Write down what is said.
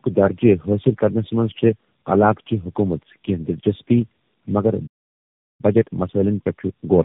درجہِ حاصل کرنس منز چھے٘ علاقہٕ چہِ حكوُمژ كینٛہہ دِلچسپی ، مگر بجٹ مسٲئلن پیٹھ چھُ غور